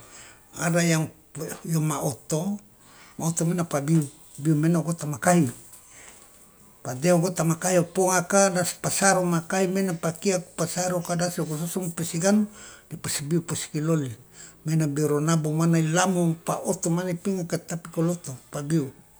ada yang yoma oto ma oto mena pa biu biu mena gota makahi pade ogota ma kai o pongaka de asa pa sarong makai maena pakiauku pasaroka de asa o gososo posi ganu de posi biu posi kiloli maena biar onabo mane ilamo pa oto maena itingaka tapi koloto pabiu